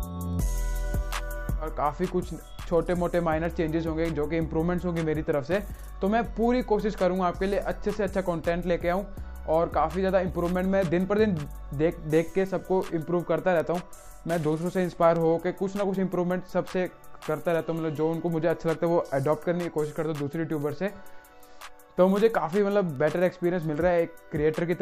और काफ़ी कुछ छोटे मोटे माइनर चेंजेस होंगे जो कि इंप्रूवमेंट्स होंगी मेरी तरफ से तो मैं पूरी कोशिश करूँगा आपके लिए अच्छे से अच्छा कॉन्टेंट लेके आऊँ और काफ़ी ज़्यादा इंप्रूवमेंट मैं दिन पर दिन देख देख के सबको इम्प्रूव करता रहता हूँ मैं दूसरों से इंस्पायर हो के कुछ ना कुछ इंप्रूवमेंट सबसे करता रहता हूँ मतलब जो उनको मुझे अच्छा लगता है वो अडॉप्ट करने की कोशिश करता हूँ दूसरे यूट्यूबर से तो मुझे काफ़ी मतलब बेटर एक्सपीरियंस मिल रहा है एक क्रिएटर की